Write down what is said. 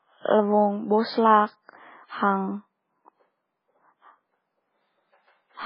lewong boslak, hang